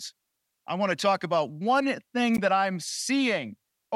I want to talk about one thing that I'm seeing